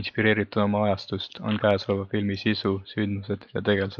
Inspireerituna omast ajastust on käesoleva filmi sisu, sündmused ja tegelased